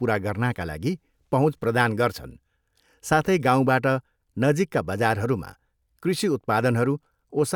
पुरा गर्नाका लागि पहुँच प्रदान गर्छन् साथै गाउँबाट नजिकका बजारहरूमा कृषि उत्पादनहरू